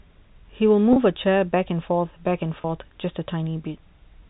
he will move a chair back and forth back and forth just a tiny bit